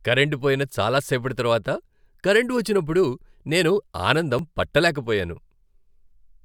Current పోయిన చాలా సేపటి తర్వాత కరెంటు వచ్చినప్పుడు నేను ఆనందం పట్టలేకపోయాను.